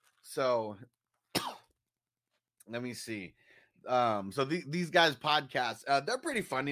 So let me see. Um, so the, these guys' podcasts, uh, they're pretty funny.